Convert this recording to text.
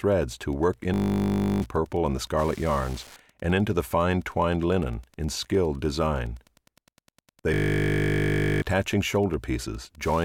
threads to work into and purple and the scarlet yarns, and into the fine twined linen in skilled design. They attaching shoulder pieces joined